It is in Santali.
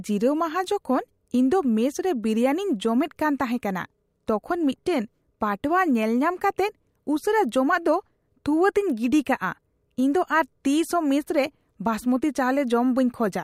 ᱡᱤᱨᱟᱹᱣ ᱢᱟᱦᱟ ᱡᱚᱠᱷᱚᱱ ᱤᱧ ᱫᱚ ᱢᱮᱥ ᱨᱮ ᱵᱤᱨᱤᱭᱟᱱᱤᱧ ᱡᱚᱢᱮᱫ ᱠᱟᱱ ᱛᱟᱦᱮᱠᱟᱱᱟ, ᱛᱚᱠᱷᱚᱱ ᱢᱤᱫᱴᱟᱝ ᱯᱟᱴᱣᱟ ᱧᱮᱞ ᱧᱟᱢ ᱠᱟᱛᱮᱫ ᱩᱥᱟᱹᱨᱟ ᱡᱚᱢᱟᱜ ᱫᱚ ᱛᱷᱩᱣᱟᱛᱮᱧ ᱜᱤᱰᱤᱠᱟᱫᱼᱟ ᱾ ᱤᱧ ᱫᱚ ᱟᱨ ᱛᱤᱥ ᱦᱚᱸ ᱢᱮᱥ ᱨᱮ ᱵᱟᱥᱢᱚᱛᱤ ᱪᱟᱣᱞᱮ ᱡᱚᱢ ᱵᱟᱹᱧ ᱠᱷᱚᱡᱟ ᱾